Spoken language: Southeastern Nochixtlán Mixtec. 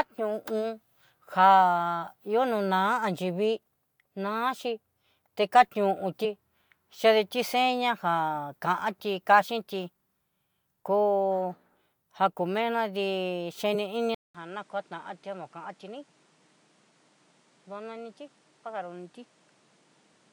katió o'on, já ihó nona, anxhí vii na'axhí tekatió o tí chedetí seña á kanti kachinti koó jakomenadí chene inina jan nakotá até no katí ní dó nanití pajaró naniti.